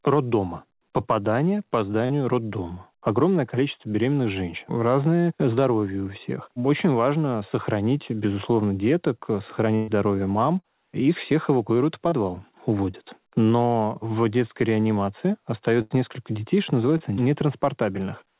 роддома. Попадание по зданию роддома. Огромное количество беременных женщин. Разное здоровье у всех. Очень важно сохранить, безусловно, деток, сохранить здоровье мам. Их всех эвакуируют в подвал, уводят. Но в детской реанимации остается несколько детей, что называется, нетранспортабельных.